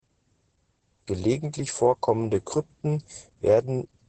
Gelegentlich vorkommende Krypten werden